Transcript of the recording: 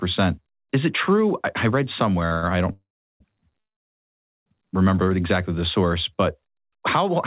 100%. Is it true? I read somewhere, I don't remember exactly the source, but how,